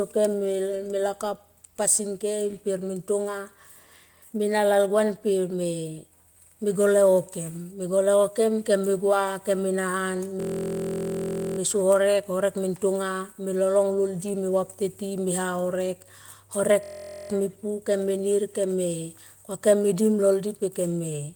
kem me lakap pasing kei per me ntonga mena lalguan pe me gole oh kem, me gole oh kem, kem me gua kem me nahan me so harek, harek mentonga me lolong lol di me vapte ti me ha harek harek me pu kem me nir kem me, kuakem me mdi molol di pe kem